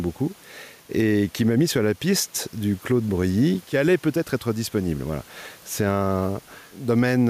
beaucoup, et qui m'a mis sur la piste du Claude Brouilly, qui allait peut-être être disponible. Voilà. C'est un domaine